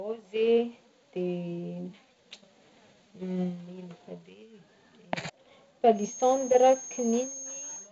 rose de ino koa edy e, palissandre a, kininigniny